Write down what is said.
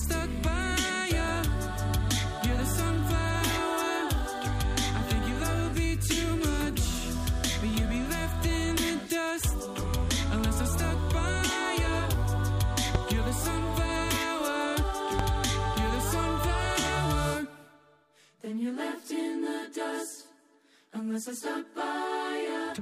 Unless I stuck by ya.